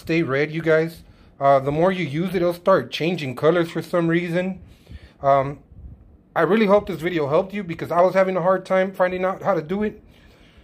stay red, you guys. Uh, the more you use it, it'll start changing colors for some reason. Um, I really hope this video helped you because I was having a hard time finding out how to do it.